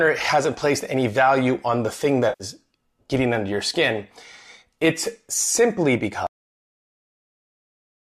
hasn't placed any value on the thing that is getting under your skin, it's simply because